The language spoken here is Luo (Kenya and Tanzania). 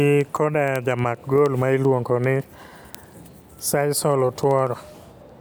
gi koda jamak gol ma iluongo ni sisal otuoro.